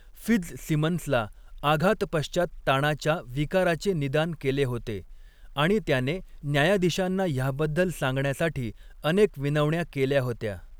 फित्झसिमन्सला आघातपश्चात ताणाच्या विकाराचे निदान केले होते आणि त्याने न्यायाधीशांना ह्याबद्दल सांगण्यासाठी अनेक विनवण्या केल्या होत्या.